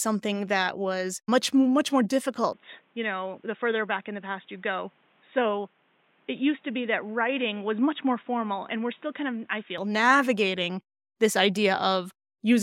something that was much much more difficult you know the further back in the past you go so it used to be that writing was much more formal and we're still kind of i feel navigating this idea of using